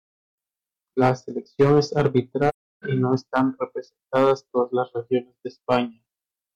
La selección es arbitraria y no están representadas todas las regiones de España.